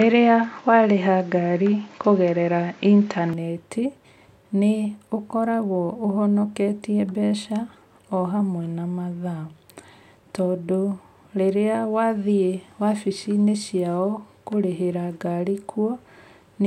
Rĩrĩa warĩha ngari kũgerera intaneti nĩ ũkoragwo ũhonoketie mbeca o hamwe na mathaa. Tondu rĩrĩa wathiĩ obici-inĩ ciao kũrĩhĩra ngari kuo nĩ